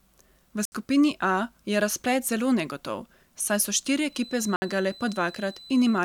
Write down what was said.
V skupini A je razplet zelo negotov, saj so štiri ekipe zmagale po dvakrat in imajo